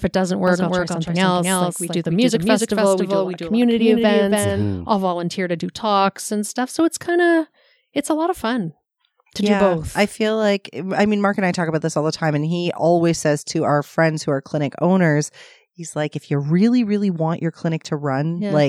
it doesn't work, I'll try something else. Like we do the music festival, we do a lot of community events. Mm-hmm. I'll volunteer to do talks and stuff. So it's kind of, it's a lot of fun to yeah, do both. I feel like, I mean, Mark and I talk about this all the time, and he always says to our friends who are clinic owners, He's like, if you really, really want your clinic to run yeah. like